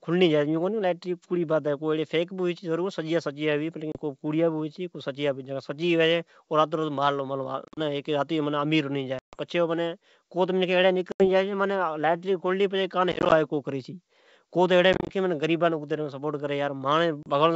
کوڑیا ھوی چھی لازمی تو کونی سب کوڑیا ھوی کجھ سچیا بہ ھوی چھئ جڈ کھلے چھے تو راتیم امیر ھنی جائی چھے کو ایڑی میکھین ھے جکو لائئٹر کھلی چھے تو اون ملک چھوڑ ڑینی جائی مانجے